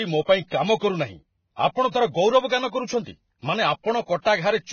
ମୋ ପାଇଁ କାମ କରୁନାହିଁ, ଆପଣ ତା'ର ଗୌରବ ଗାନ କରୁଛନ୍ତି, ମାନେ ଆପଣ କଟା ଘା'ରେ